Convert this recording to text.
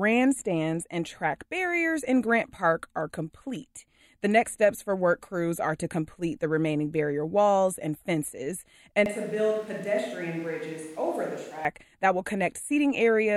grandstands and track barriers in Grant Park are complete. The next steps for work crews are to complete the remaining barrier walls and fences and to build pedestrian bridges over the track that will connect seating areas